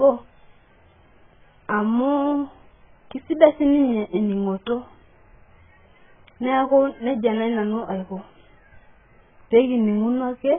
amu kisidai sininye eningoto , niaku nejia nai nanu aiko pekininguno ake